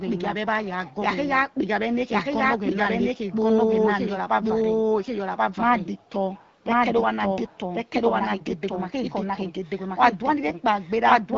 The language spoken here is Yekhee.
ya kpeghi, have wa̠ ya ga̠ oghena̠ ekhakhe y'a kpeghi awe ne̠ khei ga oni oghena ne̠ kpo o̠ he khe yiora wavare ma de tor ekerowa na detor ikhi onar khege dewe ma̠ khe detor adua̠